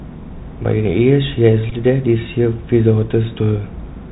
but in the eight years she has lived there this year feels the hottest to her